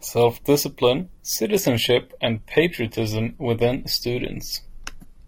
self-discipline, citizenship, and patriotism within students.